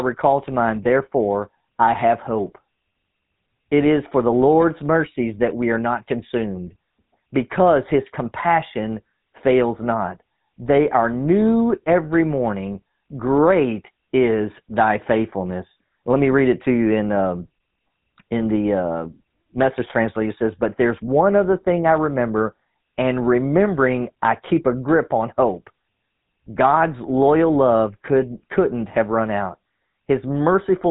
recall to mind, therefore I have hope. It is for the Lord's mercies that we are not consumed, because his compassion fails not. They are new every morning. Great is thy faithfulness. Let me read it to you in uh, in the uh, message translator. It says, "But there's one other thing I remember, and remembering I keep a grip on hope." God's loyal love could, couldn't have run out. His merciful